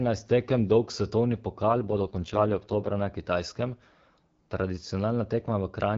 tekem dolg svetovni pokal bodo končali oktobra na Kitajskem, tradicionalna tekma v